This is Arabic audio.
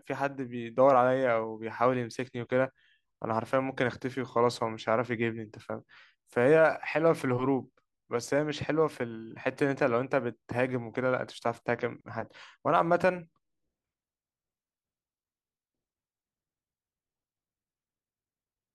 في حد بيدور عليا او بيحاول يمسكني وكده انا حرفيا ممكن اختفي وخلاص هو مش هيعرف يجيبني انت فاهم فهي حلوة في الهروب بس هي مش حلوة في الحتة ان انت لو انت بتهاجم وكده لا انت مش هتعرف تهاجم حد وانا عامة